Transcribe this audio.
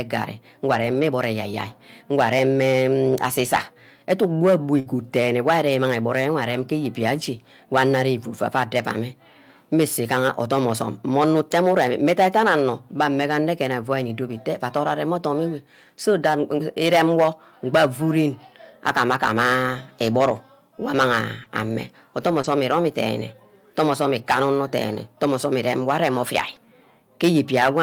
garri ngwa areme eburu iyai-yai nwa areme asisa educk bua-bua igot dene ari irem eburu arem ke irebia echi wor anor efu-efu adamene, mmusu igaha odum ogume mme onor uteme iremi, dag-dagha onor mme ke anogene afu ari ndobe atte ua dot areme osume, so that iremi wor, gba afuren agama-gama eburu wor amang ammeh odume osume iromi de-ne odum osume ikana onor dene odorm osume ireme wor ovia ke iyeah bia